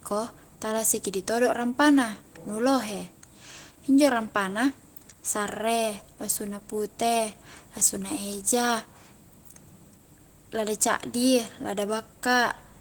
tala sikidi to rampa na nu lohe, injo rampa na sarre, lasuna pute, lasuna eja, lada caddi, lada bakka,